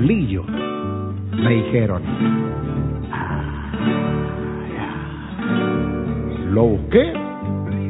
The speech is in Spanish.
Lillo, me dijeron. Ah, lo busqué